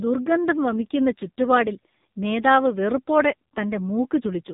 ദുർഗന്ധം വമിക്കുന്ന ചുറ്റുപാടിൽ നേതാവ് വെറുപ്പോടെ തന്‍റെ മൂക്ക് ചുളിച്ചു.